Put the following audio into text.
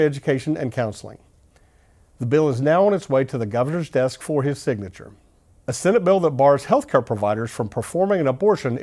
education, and counseling. The bill is now on its way to the governor's desk for his signature a Senate bill that bars healthcare providers from performing an abortion